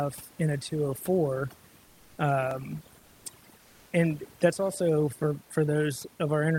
enough in a 204? Um, and that's also for for those of our